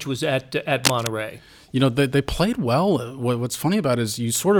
was at at Monterrey? you know, they, they played well. What's funny about it is you sort